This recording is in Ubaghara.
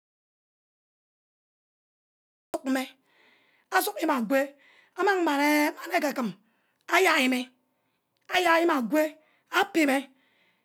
asuk meh, agwe amang eh mani ege-gim, ayai meh ayai meh agwe api meh,